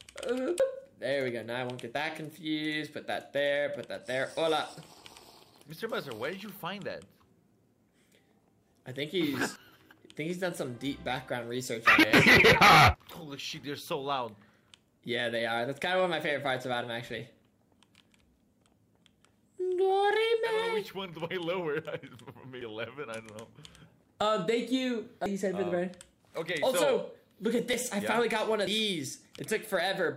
we go. Now I won't get that confused. Put that there. Put that there. Hola. Mr. Buzzer, where did you find that? I think he's. I think he's done some deep background research on it. yeah. Holy shit, they're so loud. Yeah, they are. That's kind of one of my favorite parts about him, actually. which one do I lower? Maybe 11? I don't know. Uh, thank you. Uh, thank you, said for the brand. Um, okay, also, so look at this. I finally got one of these. It took forever,